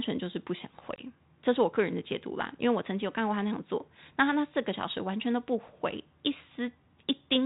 纯就是不想回，这是我个人的解读啦。因为我曾经有看过他那样做，那他那四个小时完全都不回一丝。一丁